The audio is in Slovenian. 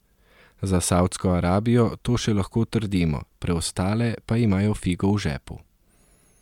Za Savdsko Arabijo to še lahko trdimo, preostale pa imajo figo v žepu.